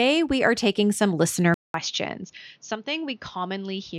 we are taking some listener questions. Something we commonly